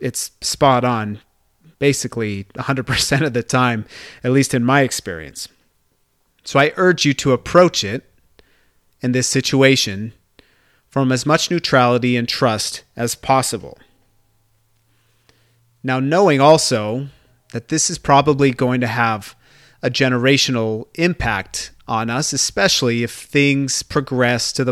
it's spot on basically 100% of the time at least in my experience so I urge you to approach it in this situation from as much neutrality and trust as possible. Now, knowing also that this is probably going to have a generational impact on us, especially if things progress to the